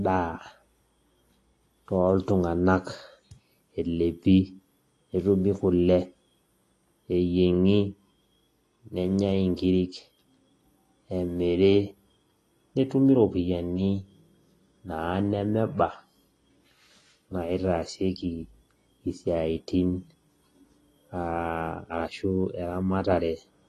endaa toltung'ani elepi netumi kule neyieng'i nenyai inkirik nemiri netumi iropiyiani nemeta eneba naitaasieki isiatin eramatare